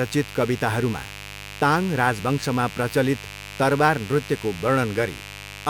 रचित कविताहरूमा ताङ राजवंशमा प्रचलित तरवार नृत्यको वर्णन गरी